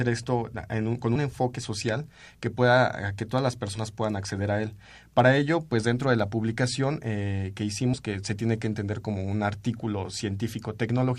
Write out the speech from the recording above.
esto con un enfoque social que pueda, eh, que todas las personas puedan acceder a él. Para ello, pues dentro de la publicación que hicimos, que se tiene que entender como un artículo científico tecnológico,